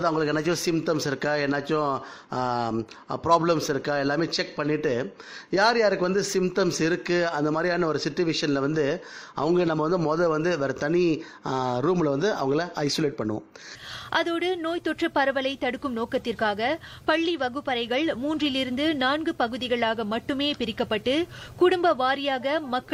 அவங்களுக்கு என்னாச்சும் சிம்டம்ஸ் இருக்கா என்னாச்சும் ப்ராப்ளம்ஸ் இருக்கா எல்லாமே செக் பண்ணிவிட்டு யார் யாருக்கு வந்து சிம்டம்ஸ் இருக்குது அந்த மாதிரியான ஒரு சுச்சுவேஷனில் வந்து அவங்க நம்ம வந்து மொதல் வந்து வேறு தனி ரூமில் வந்து அவங்கள ஐசோலேட் பண்ணுவோம் அதோடு நோய் தொற்று பரவலை தடுக்கும் நோக்கத்திற்காக பள்ளி வகுப்பறைகள் மூன்றிலிருந்து நான்கு பகுதிகளாக மட்டுமே பிரிக்கப்பட்டு குடும்ப வாரியாக மக்கள்